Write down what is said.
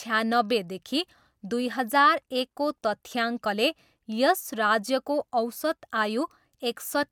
छयान्नब्बेदेखि दुई हजार एकको तथ्याङ्कले यस राज्यको औसत आयु एकसट्ठी